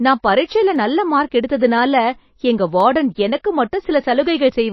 நான் பரிட்சைல நல்ல மார்க் எடுத்ததுனால எங்க வார்டன் எனக்கு மட்டும் சில சலுகைகள்